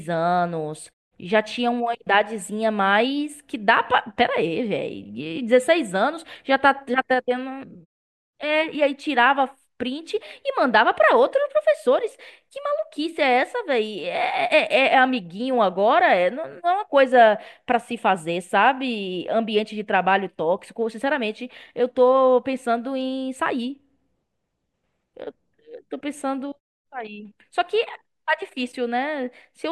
anos, já tinha uma idadezinha mais que dá pra... Pera aí, velho, 16 anos já tá já tá tendo é, e aí tirava print e mandava pra outros professores. Que maluquice é essa, velho? É, é, é é amiguinho agora? É, não, não é uma coisa pra se fazer, sabe? Ambiente de trabalho tóxico. Sinceramente, eu tô pensando em sair. Eu, eu tô pensando em sair. Só que tá difícil, né? Se eu